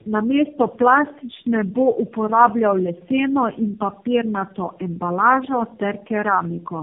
Namesto plastične bo uporabljal leseno in papirnato embalažo ter keramiko.